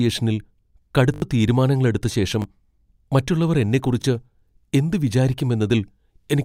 അസോസിയേഷനിൽ കടുത്ത തീരുമാനങ്ങൾഎടുത്ത ശേഷം മറ്റുള്ളവർ എന്നെക്കുറിച്ച് എന്ത് വിചാരിക്കും എന്നതിൽ എനിക്ക്